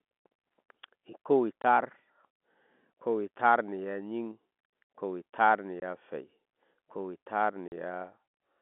ikou taar, ikou-itaar niyouŋ ikoy itar-niye hwei ikouy